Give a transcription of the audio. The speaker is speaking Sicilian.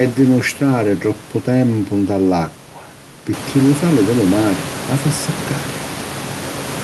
e di nun stari troppu tempu nta l'acqua, picchi lu sali di lu mari la fa siccari.